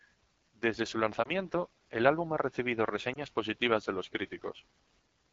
Desde su lanzamiento, el álbum ha recibido reseñas positivas de los críticos.